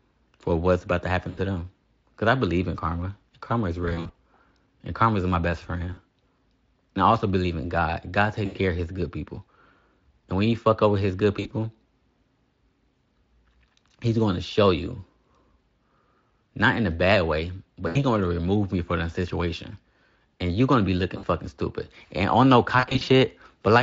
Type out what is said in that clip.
for what's about to happen to them. Because I believe in karma. Karma is real. And karma is my best friend. And I also believe in God. God takes care of his good people. And when you fuck over his good people, he's going to show you. Not in a bad way, but going to remove me from that situation. And you're going to be looking fucking stupid. And on no cocky shit, but like